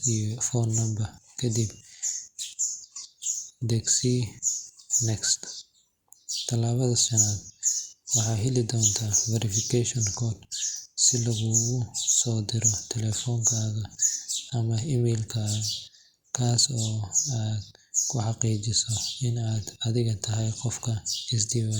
iyo phone number, kadibna dhagsii Nex. Talaabada shanaad, waxaad heli doontaa verification code oo laguugu soo diro taleefankaaga ama email, kaas oo aad ku xaqiijinayso in aad adigu tahay qofka iska